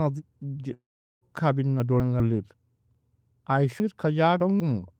nadi jondog kabinanga dollir. Ay shongir ka jagmou.